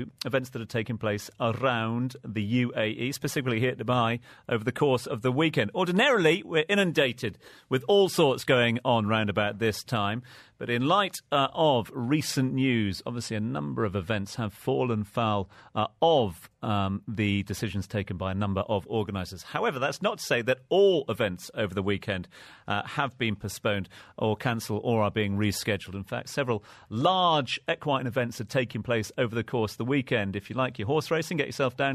events that are taking place around the UAE, specifically here at Dubai, over the course of the weekend. Ordinarily, we're inundated with all sorts going on round about this time, but in light uh, of recent news, obviously a number of events have fallen foul uh, of um, the decisions taken by a number of organisers. However, that's not to say that all events over the weekend uh, have been postponed or cancelled or are being rescheduled. In fact, several several large equine events are taking place over the course of the weekend. If you like your horse racing, get yourself down